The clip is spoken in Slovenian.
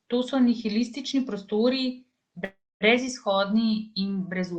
To so nihilistični prostori, brezizhodni in